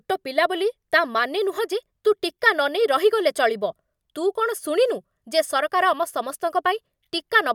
ଛୋଟ ପିଲା ବୋଲି, ତା' ମାନେ ନୁହଁ ଯେ ତୁ ଟିକା ନନେଇ ରହିଗଲେ ଚଳିବ । ତୁ କ'ଣ ଶୁଣିନୁ ଯେ ସରକାର ଆମ ସମସ୍ତଙ୍କ ପାଇଁ ଟିକା